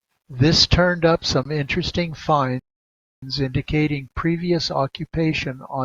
This turned up some interesting finds indicating previous occupation on